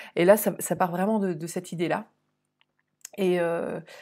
Et là, ça, part vraiment de cette idée-là. Euh,